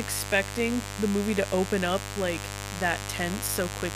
expecting the movie to open up like that tense so quickly.